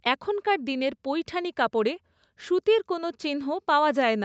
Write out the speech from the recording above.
এখনকার দিনের পৈঠানি কাপড়ে সুতির কোনো চিহ্ন পাওয়া যায়